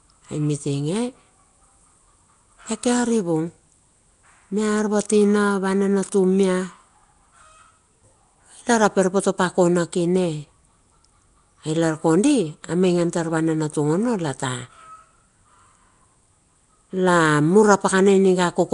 ai mitinge. mia ke arivung. mia arvatina, ava nanatu mia. lar a poropote pa akona kine. ailar kondi. amaingan taur ava nanatung ono lata. La mur apakana ininge koke